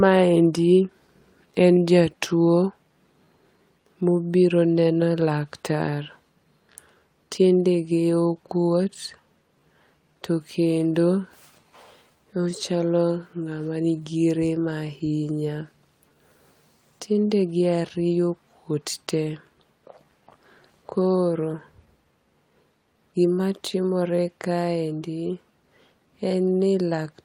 Maendi en jatuo mobiro neno laktar, tiende ge okwuot to kendo ochalo ng'ama nigi rem ahinya, tiendege ariyo okuot te, koro gimatimore kaendi en ni